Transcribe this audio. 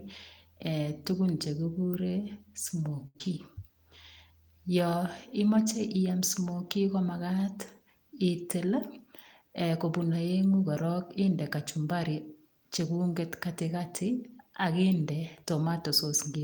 tugun che kikuren smokie. Yoimache iyam smokie, komagat itil kobun aengu korok inde kachumpari cheguget katigati ak inde tomatosos